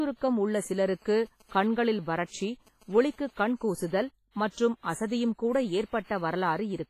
சுருக்கம் உள்ள சிலருக்கு கண்களில் வறட்சி, ஒளிக்குக் கண் கூசுதல் மற்றும் அசதியும் கூட ஏற்பட்ட வரலாறு